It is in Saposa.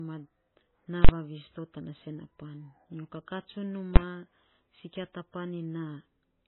ma naa vavis to tana sen a pan, nyo kaa tsun numaa sikia to pan iny naa.